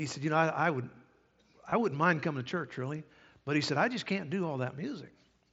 said, You know, I, I would, I wouldn't mind coming to church, really, but he said, I just can't do all that music.